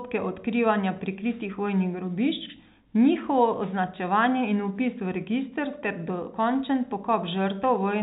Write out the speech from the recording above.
odkrivanja prikritih vojnih grobišč, njihovo označevanje in vpis v register ter dokončen pokop žrtev